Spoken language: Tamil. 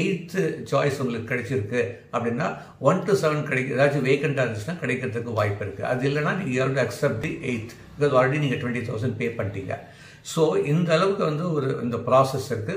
எயித்து சாய்ஸ் உங்களுக்கு கிடைச்சிருக்கு அப்படின்னா ஒன் டு செவன் கிடைக்க ஏதாச்சும் வேக்கண்ட்டாக இருந்துச்சுன்னா கிடைக்கிறதுக்கு வாய்ப்பு இருக்குது அது இல்லைனா நீங்கள் you to accept the eighth because already நீங்கள் டுவெண்ட்டி தௌசண்ட் பே பண்ணிட்டீங்க ஸோ இந்த அளவுக்கு வந்து ஒரு இந்த ப்ராசஸ் இருக்குது